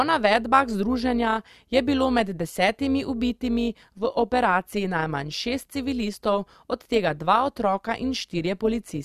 navedbah združenja je bilo med desetimi ubitimi v operaciji najmanj šest civilistov, od tega dva otroka, in štirje policisti.